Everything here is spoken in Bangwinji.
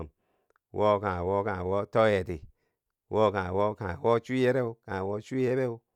wo kanghe wo kanghe wo too yeti wo kanghe wo kanghe wo chwiyereu, kanghe wo chwiyebeu